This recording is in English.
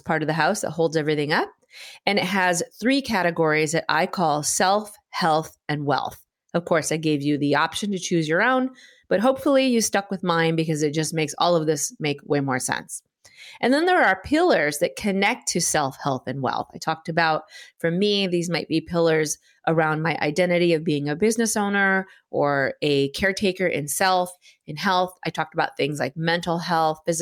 part of the house that holds everything up. And it has three categories that I call self, health, and wealth. Of course, I gave you the option to choose your own, but hopefully you stuck with mine because it just makes all of this make way more sense. And then there are pillars that connect to self, health, and wealth. I talked about, for me, these might be pillars around my identity of being a business owner or a caretaker in self, in health. I talked about things like mental health,